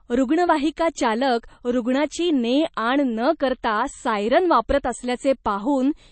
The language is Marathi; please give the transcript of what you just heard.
रुग्णवाहिका चालक रुग्णाची ने आण न करता सायरन वापरत असल्याचे पाहून